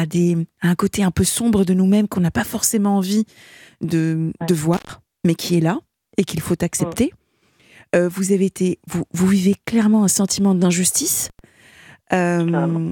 des, à un côté un peu sombre de nous-mêmes qu'on n'a pas forcément envie de, de, voir, mais qui est là et qu'il faut mmh. accepter. vous, avez été, vous, vous vivez clairement un sentiment d'injustice.